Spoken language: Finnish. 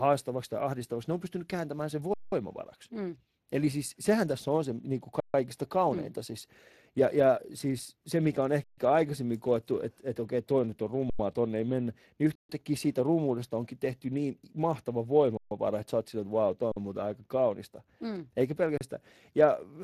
haastavaksi tai ahdistavaksi, ne on pystynyt kääntämään sen voimavaraksi. Mm. Eli siis sehän tässä on se niin kuin kaikista kauneinta. Mm. Siis, ja, ja siis se, mikä on ehkä aikaisemmin koettu, että et, okei, okay, toi nyt on rumaa, tonne ei mennä, niin yhtäkkiä siitä rumuudesta onkin tehty niin mahtava voimavara, että sä oot sillä, että wow, toi on muuten aika kaunista. Mm. Eikä pelkästään. Ja